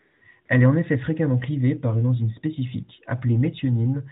Elle est en effet fréquemment clivée par une enzyme spécifique appelée méthionine